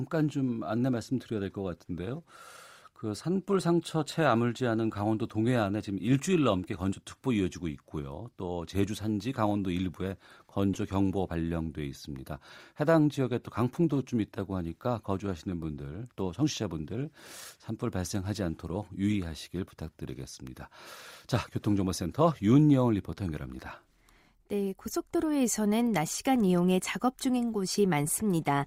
잠깐 좀 안내 말씀드려야 될 것 같은데요. 그 산불 상처 채 아물지 않은 강원도 동해안에 지금 일주일 넘게 건조특보 이어지고 있고요. 또 제주 산지 강원도 일부에 건조 경보 발령돼 있습니다. 해당 지역에 또 강풍도 좀 있다고 하니까 거주하시는 분들 또 청취자분들 산불 발생하지 않도록 유의하시길 부탁드리겠습니다. 자, 교통정보센터 윤여원 리포터 연결합니다. 네, 고속도로에서는 낮 시간 이용에 작업 중인 곳이 많습니다.